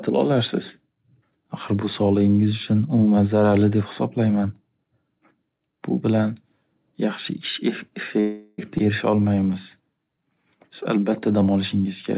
olardiz. Axir bu sog’ligingiz uchun umuman zararli deb hisoblayman. Bu bilan yaxshi ish eff- effektiga erisha olmaymiz. Siz albatta dam olishingiz